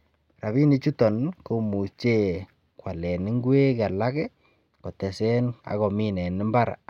Rapinichuton komuche kwalen ingwek alak kotesen ak komin en imbar